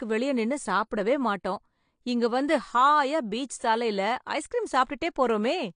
வெளியே நின்னு சாப்படவேமாட்டோம்... இங்க வந்து, ஹாய்யா, பீச் சாலைல, ஐஸ்க்ரீம் சாப்ட்டுட்டே போறோமே...